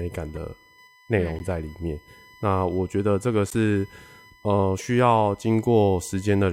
感的内容在里面。那我觉得这个是呃，需要经过时间的